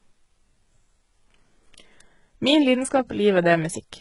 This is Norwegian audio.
Min lidenskap i livet, det er musikk.